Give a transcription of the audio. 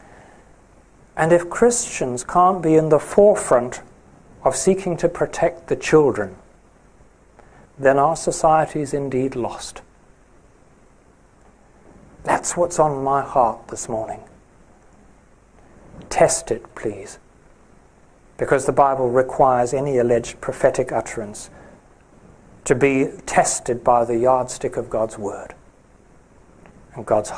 And if Christians can't be in the forefront of seeking to protect the children, then our society is indeed lost. That's what's on my heart this morning. Test it, please because the Bible requires any alleged prophetic utterance to be tested by the yardstick of God's word and God's